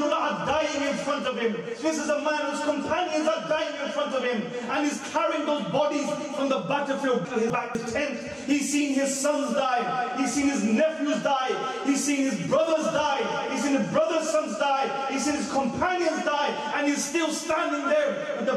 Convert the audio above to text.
are dying in front of him. This is a man whose companions are dying in front of him. And he's carrying those bodies from the battlefield back to his tent. He's seen his sons die. He's seen his nephews die. He's seen his brothers die. He's seen his brother's sons die. He's seen his companions die. And he's still standing there with